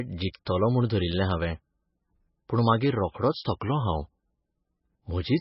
जिखतलों म्हूण धरिल्लें हांवें, पूण मागीर रोखडोच थकलों हांव. म्हजीच